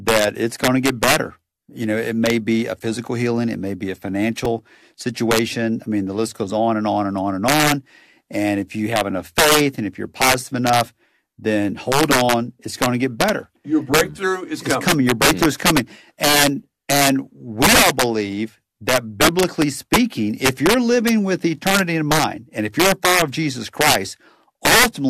that it's going to get better. You know, it may be a physical healing, it may be a financial situation. I mean, the list goes on and on and on and on. And if you have enough faith and if you're positive enough, then hold on, it's going to get better. Your breakthrough is coming. coming. Your breakthrough mm-hmm. is coming. And and we all believe that biblically speaking, if you're living with eternity in mind and if you're a follower of Jesus Christ, ultimately